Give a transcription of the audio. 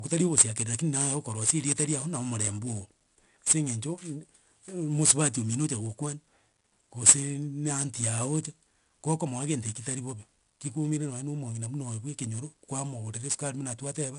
okwo tari okosiakeri rakini naye okorosia erieta riago na omorembe oo ase eng'encho mmosubati omino ogocha gokwani, gose na anty yago ocha, gokomoa gento ekio tari bobe. Ki kwaumire nonya na omong'ina muna oyo bwa ekenyoro, kwamogorera esukari buna twateba,